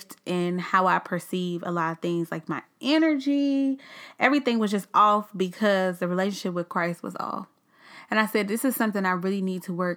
in how I perceive a lot of things, like my energy. Everything was just off because the relationship with Christ was off. And I said, this is something I really need to work